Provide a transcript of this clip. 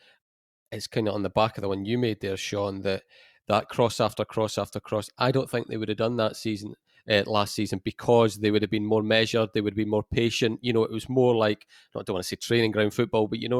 it's kind of on the back of the one you made there, Sean. That that cross after cross after cross. I don't think they would have done that season uh, last season because they would have been more measured, they would have been more patient. You know, it was more like I don't want to say training ground football, but you know